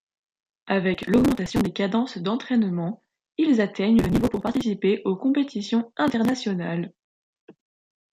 Avec l'augmentation des cadences d’entraînement, ils atteignent le niveau pour participer aux compétitions internationales.